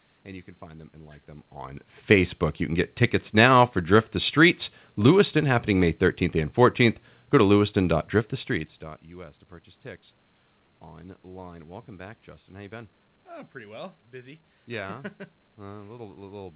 and you can find them and like them on Facebook. You can get tickets now for Drift the Streets, Lewiston, happening May 13th and 14th. Go to lewiston.driftthestreets.us to purchase ticks online. Welcome back, Justin. How you been? Oh, pretty well. Busy. Yeah. Uh, a uh, little, little